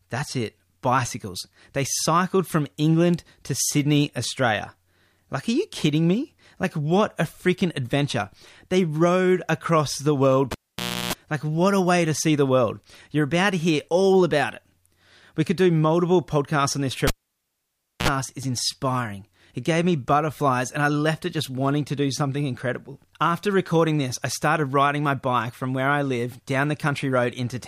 That's it, bicycles. They cycled from England to Sydney, Australia. Like, are you kidding me? Like, what a freaking adventure. They rode across the world, Like, what a way to see the world. You're about to hear all about it. We could do multiple podcasts on this trip podcast is inspiring. It gave me butterflies, and I left it just wanting to do something incredible. After recording this, I started riding my bike from where I live down the country road into